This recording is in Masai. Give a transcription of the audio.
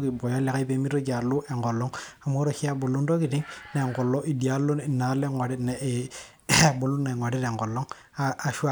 oibooyo olikae pee mitoki alo enkolong' amu ore oshi ebulu ntokitin nee enkolong' idia alo ina alo ing'orit e e ebulu naing'orita enkolong' ashu